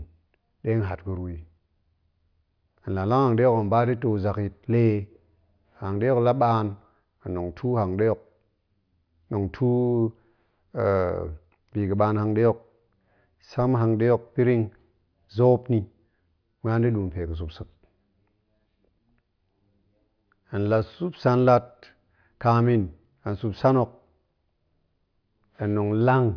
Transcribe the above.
ɗe nhat ga̱ ruu i. hen la lang hangɗe hok, tong ba da̱ to zakyit le, hangɗe hok la ɓaan, hen tong tuu hangɗe hok, tong tuu bi ga̱ ɓaan hangɗe hok, sam hangɗe hok piring, zoop ni, ma̱an da̱ ɗuu pe ga̱ sup sek. hen la sup san lat, kamin hen sup san hok hen tong lang